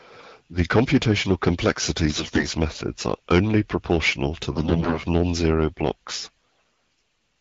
The computational complexities of these methods are only proportional to the number of non-zero blocks.